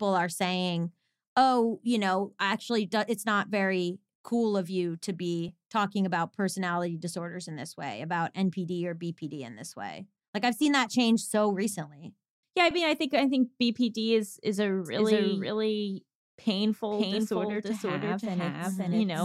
are saying, "Oh, you know, actually it's not very cool of you to be talking about personality disorders in this way, about NPD or BPD in this way." Like I've seen that change so recently. Yeah, I mean, I think I think BPD is is a really painful disorder to have and it's mm-hmm. you know